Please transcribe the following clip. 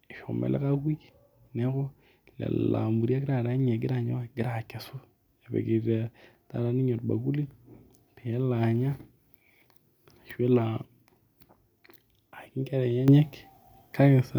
eshomo elekakuyua neaku loloainguriak egira anya egira akesu epikita orbakuli pelo anya ashu elo ayaki nkera enyenak kake